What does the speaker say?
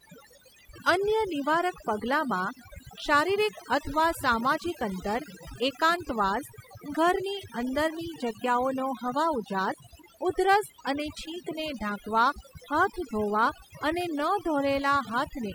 અન્ય નિવારક પગલાંમાં શારીરિક અથવા સામાજિક અંતર, એકાંતવાસ, ઘરની અંદરની જગ્યાઓનો હવાઉજાસ, ઉધરસ અને છીંકને ઢાંકવા, હાથ ધોવા અને ન ધોલેલા હાથને